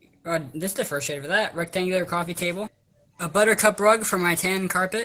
uh, this is the first shade for that. Rectangular coffee table a buttercup rug for my tan carpet,